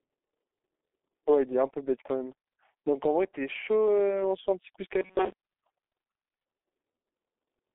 Ouais, il est un peu bête quand même. Donc en vrai, t'es chaud, euh, on se fait un petit quiz capitale?